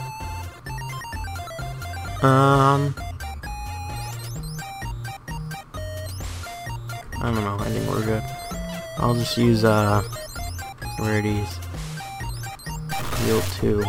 Um... I don't know, I think we're good. I'll just use, uh, where it is. Heal 2.